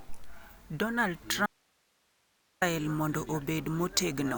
Dornald Trump Israel" mondo obed motegno"